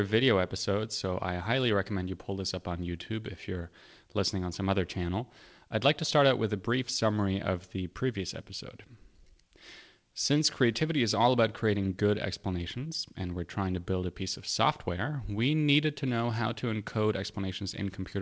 video episode, so I highly recommend you pull this up on YouTube if you're listening on some other channel. I'd like to start out with a brief summary of the previous episode. Since creativity is all about creating good explanations, and we're trying to build a piece of software, we needed to know how to encode explanations in computer